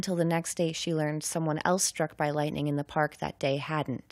until the next day she learned someone else struck by lightning in the park that day hadn't.